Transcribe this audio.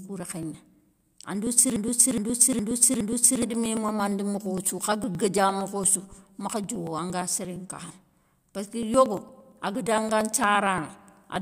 kou rékhé gna, ando séré gada mé mamandi mokhossou khaga guédia mokhossou makha diowo anga séré nkana, paski yogo a ga danga nthiarana, a